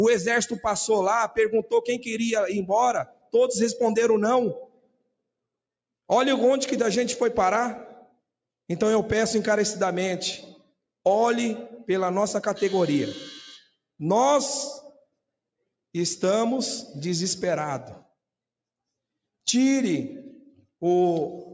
O exército passou lá, perguntou quem queria ir embora, todos responderam não. Olha onde que a gente foi parar. Então eu peço encarecidamente, olhe pela nossa categoria. Nós estamos desesperados. Tire o,